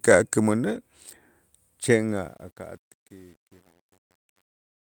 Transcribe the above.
kika'aj kumänä' chen a- aka'aj ki- kijantej tak'in je'lo'